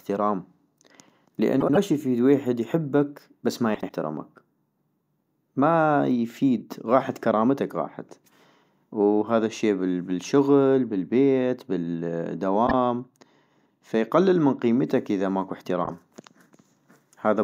الاحترام - لانو اش يفيد ويحد يحبك بس ما يحترمك ، ما يفيد غاحت كرامتك غاحت ، وهذا الشي بالشغل بالبيت بالدوام - فيقلل من قيمتك اذا ماكو احترام، هذا